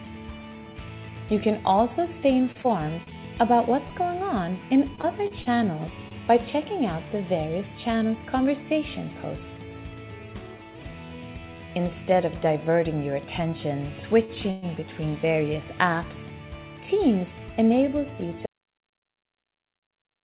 You can also stay informed about what's going on in other channels by checking out the various channels' conversation posts. Instead of diverting your attention, switching between various apps, Teams enables you to